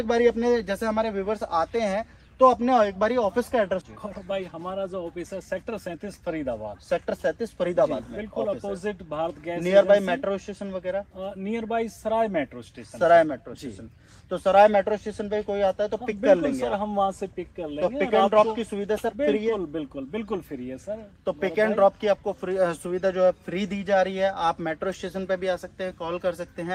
एक बार अपने जैसे हमारे व्यूवर्स आते हैं तो अपने एक बार ऑफिस का एड्रेस दीजिए भाई हमारा जो ऑफिस है सेक्टर सैंतीस फरीदाबाद सेक्टर सैंतीस फरीदाबाद बिल्कुल opposite Bharat gas near by metro station वगैरह near by Sarai metro station Sarai metro station तो सराय मेट्रो स्टेशन पे कोई आता है तो पिक हाँ, कर लेंगे सर हम वहाँ से पिक कर तो लेंगे तो पिक एंड ड्रॉप की सुविधा सर फ्री है बिल्कुल बिल्कुल फ्री है सर तो पिक एंड ड्रॉप की आपको सुविधा जो है फ्री दी जा रही है आप मेट्रो स्टेशन पे भी आ सकते हैं कॉल कर सकते हैं